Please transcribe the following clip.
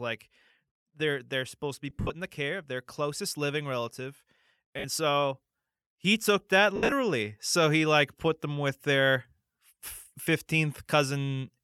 like they're they're supposed to be put in the care of their closest living relative, and so he took that literally. So he like put them with their fifteenth cousin,